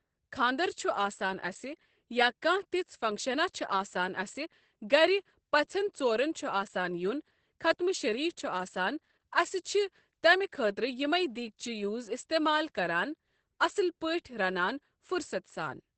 خانٛدَر چھُ آسان اسہِ یا کانٛہہ تِژھ فَنٛکشَنا چھ آسان اسہِ گَرِ پَژھٮ۪ن ژورَن چھُ آسان یُن خَتمہٕ شٔریٖف چھُ آسان أسۍ چھِ تَمہِ خٲطرٕ یِمےٕ دیٖگچہِ یوٗز اِستعمال کَران اَصٕل پٲٹھۍ رَنان فُرصت سان۔